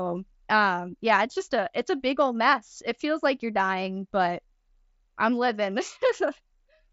um, yeah, it's just a it's a big old mess. It feels like you're dying, but I'm living.